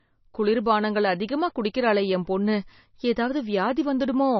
குளிர்பானங்கள் அதிகமா குடிக்கிறாளே என் பொண்ணு ஏதாவது வியாதி வந்துடுமோ?